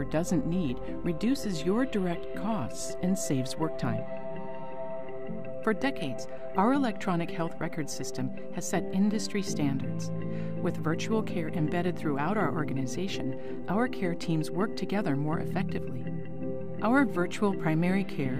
doesn't need reduces your direct costs and saves work time. For decades, our electronic health record system has set industry standards. With virtual care embedded throughout our organization, our care teams work together more effectively. Our virtual primary care